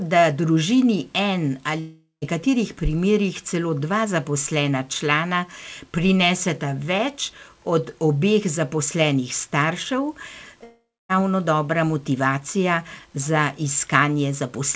da družini en ali nekaterih primerih celo dva zaposlena člana prineseta več od obeh zaposlenih staršev, ravno dobra motivacija za iskanje